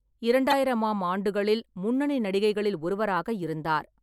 இரண்டாயிரம் ஆம் ஆண்டுகளில் முன்னணி நடிகைகளில் ஒருவராக இருந்தார்.